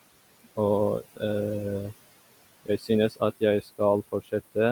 Og jeg synes at jeg skal fortsette